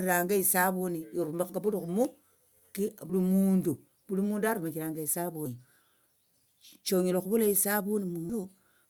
esavuni irumukhanga vuli khumu kila mundu vuli mundu arumishiranga esavuni iyo shonyola esavuni munthu